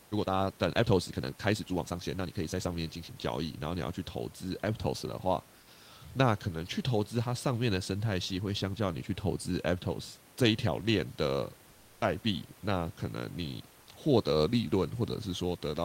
如果大家等 Aptos 可能开始主网上线，那你可以在上面进行交易，然后你要去投资 Aptos 的话。那可能去投资它上面的生态系，会相较你去投资 Aptos 这一条链的代币，那可能你获得利润或者是说得到